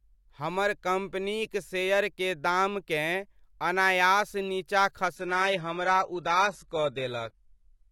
हमर कम्पनीक शेयर के दाम केँ अनायास नीचा खसनाय हमरा उदास कऽ देलक।